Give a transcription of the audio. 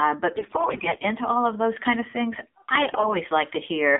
but before we get into all of those kind of things, I always like to hear